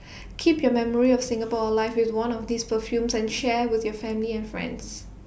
keep your memory of Singapore alive with one of these perfumes and share with your family and friends